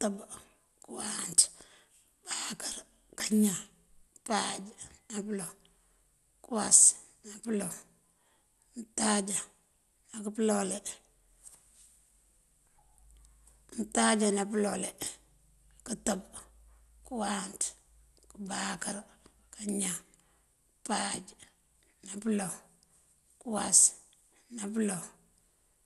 kёtёb, kёwáanţ, kёbáakёr, kañan, páaj nápёloŋ, kёwas nápёloŋ, untáajá nápёloole, untáajá nápёloole, kёtёb, nákёwáanţ, kёbáakёr, kañan, nápáaj nápёloŋ, kёwas nápёloŋ,